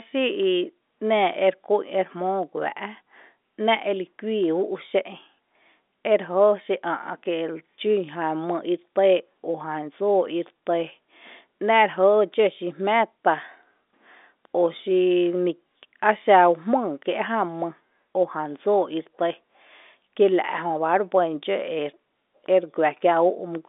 xíi’ i ‘nⱥⱥ ere kú’n ere jmóo guⱥⱥ’ ‘nⱥ’ eli kuíi ú’n xé’n ere jǿǿ xí ä’n kié’ dxún jan mý ire tɇɇ o jan dsóo ire tɇɇ, ‘nⱥ’ re jɇɇ dxǿ xí jmⱥⱥ tá o xii á xa umýyý kíé’ ján mý o jan dsoo ire tɇɇ kíla’ jöba re bɇn dxǿ ere guⱥ kiä’ úu’ mý